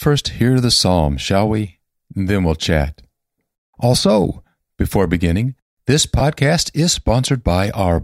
first hear the psalm, shall we? Then we'll chat. Also, before beginning, this podcast is sponsored by our